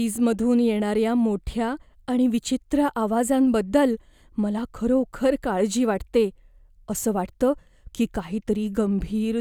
फ्रीजमधून येणाऱ्या मोठ्या आणि विचित्र आवाजांबद्दल मला खरोखर काळजी वाटते, असं वाटतं की काहीतरी गंभीर